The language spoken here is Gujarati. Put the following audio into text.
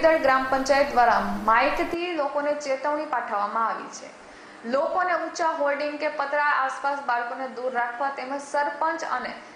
ગ્રામ પંચાયત દ્વારા માઇકથી લોકોને ચેતવણી પાઠવવામાં આવી છે લોકોને ઊંચા હોર્ડિંગ કે પતરા આસપાસ બાળકોને દૂર રાખવા તેમજ સરપંચ અને